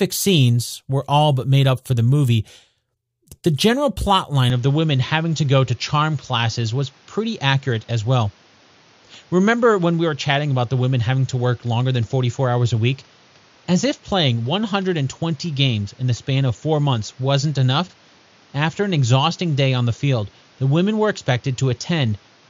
scenes were all but made up for the movie, the general plotline of the women having to go to charm classes was pretty accurate as well. Remember when we were chatting about the women having to work longer than 44 hours a week? As if playing 120 games in the span of four months wasn't enough, after an exhausting day on the field, the women were expected to attend